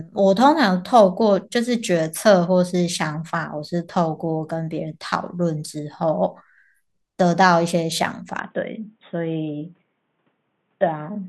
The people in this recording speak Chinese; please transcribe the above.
我通常透过就是决策或是想法，我是透过跟别人讨论之后得到一些想法，对，所以